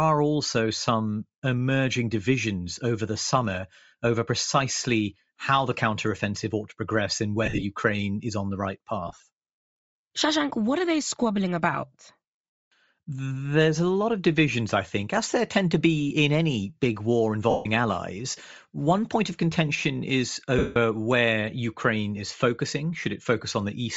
are also some emerging divisions over the summer over precisely how the counteroffensive ought to progress and whether Ukraine is on the right path. Shashank, what are they squabbling about? there's a lot of divisions, I think, as there tend to be in any big war involving allies. One point of contention is over where Ukraine is focusing. Should it focus on the east